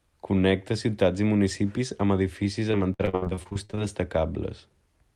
Connecta ciutats i municipis amb edificis amb entramat de fusta destacables.